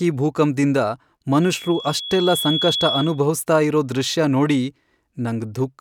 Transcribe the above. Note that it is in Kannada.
ಭೂಕಂಪ್ದಿಂದ ಮನುಷ್ರು ಅಷ್ಟೆಲ್ಲ ಸಂಕಷ್ಟ ಅನುಭವ್ಸ್ತಾ ಇರೋ ದೃಶ್ಯ ನೋಡಿ ನಂಗ್ ದುಃಖ